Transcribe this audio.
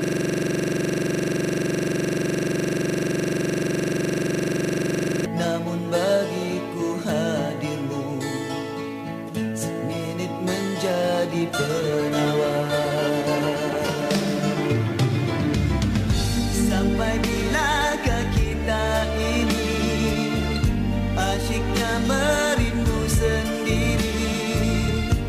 namun menjadi penawar Sampai bilakah kita ini Asyiknya merindu sendiri